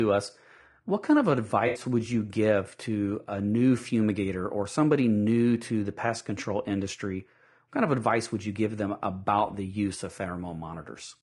to us, what kind of advice would you give to a new fumigator or somebody new to the pest control industry? What kind of advice would you give them about the use of pheromone monitors?